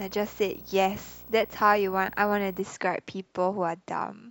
I just said yes that's how you want I wanna describe people who are dumb